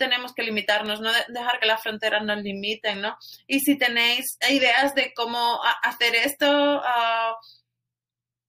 tenemos que limitarnos, no dejar que las fronteras nos limiten, ¿no? Y si tenéis ideas de cómo hacer esto, ah,